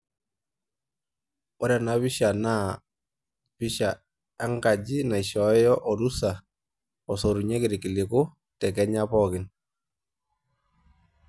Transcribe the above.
Ore enapisha, naa pisha enkaji naishooyo orusa osotunyeki irkiliku, te Kenya pookin.